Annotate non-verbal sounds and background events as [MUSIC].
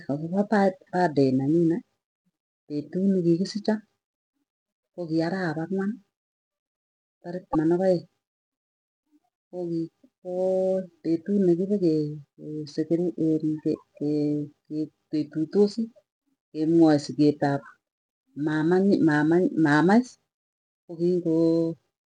akopa birthday nenyune petu nekikisicho ko kiarap ang'wani tarik taman ak aeng, kokii koo petut nekipekee [HESITATION] ketuitosi kemwoe siget ap mama mamany mamaiis, ko kingo